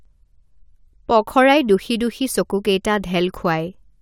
পখৰাই দোষী দোষী চকু কেইটা ঢেল খুৱাই